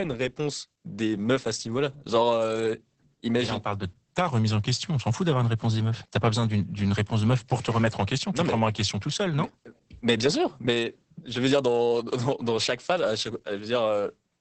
une réponse des meufs à ce niveau-là. Genre, euh, imagine. on parle de ta remise en question. On s'en fout d'avoir une réponse des meufs. T'as pas besoin d'une réponse de meuf pour te remettre en question. Tu te remets en question tout seul, non mais, bien sûr. Mais je veux dire, dans, dans, chaque phase, je veux dire, euh,